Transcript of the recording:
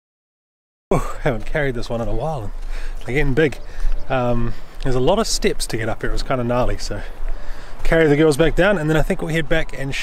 oh, haven't carried this one in a while. They're getting big. Um, there's a lot of steps to get up here. It was kind of gnarly, so carry the girls back down, and then I think we'll head back and